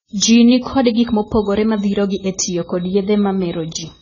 Jii ni kod gik mopogore madhirogi e tiyo kod yedhe ma mero jii.